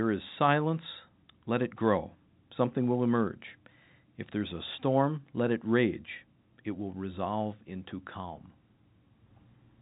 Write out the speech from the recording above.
there is silence, let it grow something will emerge. If there's a storm, let it rage. It will resolve into calm.